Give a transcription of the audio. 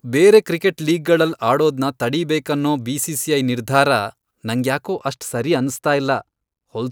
ಬೇರೆ ಕ್ರಿಕೆಟ್ ಲೀಗ್ಗಳಲ್ಲ್ ಆಡೋದ್ನ ತಡಿಬೇಕನ್ನೋ ಬಿ.ಸಿ.ಸಿ.ಐ. ನಿರ್ಧಾರ ನಂಗ್ಯಾಕೋ ಅಷ್ಟ್ ಸರಿ ಅನ್ಸ್ತಾ ಇಲ್ಲ, ಹೊಲ್ಸ್